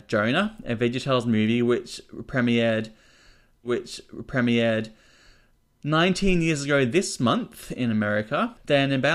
Jonah, a VeggieTales movie which premiered 19 years ago this month in America. Then about